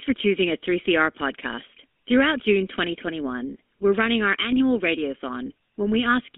for choosing a 3CR podcast. Throughout June 2021, we're running our annual radiothon when we ask